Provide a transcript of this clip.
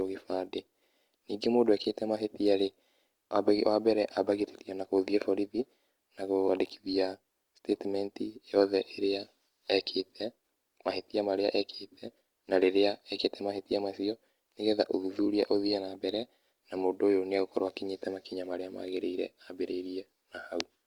gĩbandĩ. Ningĩ mũndũ ekĩte mahĩtia rĩ ,wambere ambagirĩrĩa na gũthie borithi kwandĩkithia statement yothe ĩrĩa ekĩte, mahĩtia marĩa ekĩte na rĩrĩa ekĩte mahĩtia macio nĩgetha ũthũthũria ũthie na mbere na mũndũ ũyũ nĩagũkorwo akinyĩte makinya marĩa magĩrĩire ambĩrĩria na hau.